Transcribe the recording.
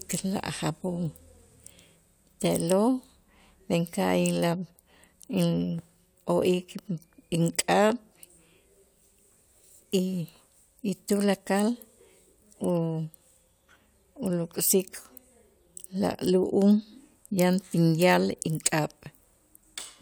la jabón te'lo' inka'aj inlab inp'o'ik ink'ab' y tulakal u- uluk'sik la lu'um yan tinyal ink'ab'.